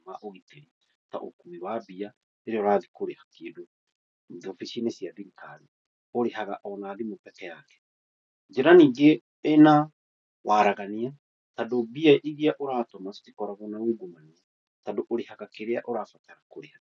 ma ũgitĩri, ta ũkui wa mbia rĩrĩa ũrathiĩ kũriha kĩndũ wabici-inĩ cia thirikari, ũrĩhaga ona thimũ peke yake. Njĩra nyingĩ ĩna waaragania tondũ mbia irĩa ũratũma citikoragwo na ungumania. Tondũ ũrĩhaga kĩrĩa ũrabatara kũrĩha.